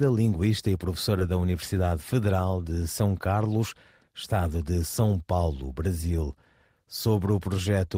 linguista e professora da Universidade Federal de São Carlos, estado de São Paulo, Brasil, sobre o projeto